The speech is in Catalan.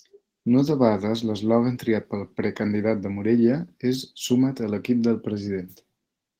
No debades l'eslògan triat pel precandidat de Morella és «Suma't a l'equip del president».